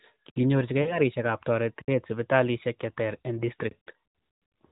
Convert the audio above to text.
Kinyorchigei karishekap toreteet sipitalishek cheter en district